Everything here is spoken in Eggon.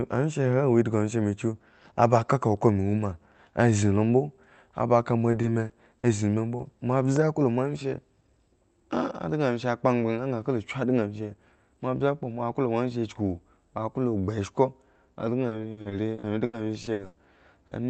awyenshe awo endhgo awyen she me kyu aba ka ka okhro me wo ma azinlombo aba ka moa di me a zin me mbo moa mbze klo moawyenshe ah adan wyenshe he kpo angban anha klo kyu adan wyenshe he moa mbze aklo kpo moawyenshe shuku a klo gbu eshko adan okhro